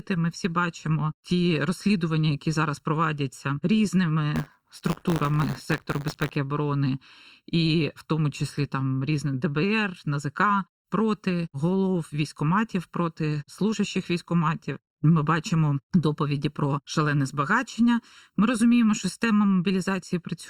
Ми всі бачимо ті розслідування, які зараз проводяться різними. Структурами сектору безпеки і оборони, і в тому числі там різне ДБР, НАЗК проти голов військоматів, проти служащих військоматів. Ми бачимо доповіді про шалене збагачення. Ми розуміємо, що система мобілізації працює